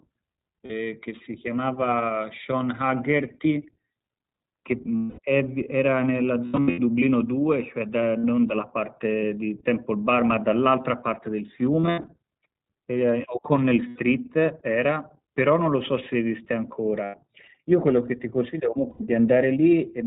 eh, che si chiamava Sean Haggerty che mh, è- era nella zona di Dublino 2, cioè da- non dalla parte di Temple Bar, ma dall'altra parte del fiume, eh, O'Connell Street era, però non lo so se esiste ancora. Io quello che ti consiglio comunque è di andare lì e